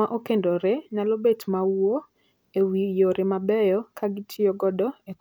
okendore nyalo bet mawuo e wii yore mabeyo ka gitiyo godo e